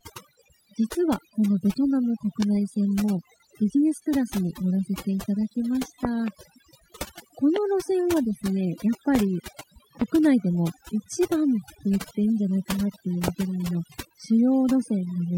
実はこのベトナム国内線もビジネスクラスに乗らせていただきましたこの路線はですねやっぱり国内でも一番って言っていいんじゃないかなっていうぐらいの主要路線なの